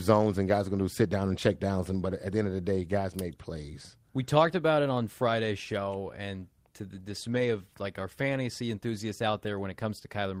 zones, and guys are gonna do sit down and check downs. And but at the end of the day, guys make plays. We talked about it on Friday's show, and to the dismay of like our fantasy enthusiasts out there, when it comes to Kyler